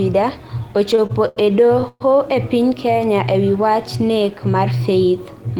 Apida, ochopo e doho e Piny Kenya e wi wach nek mar Faith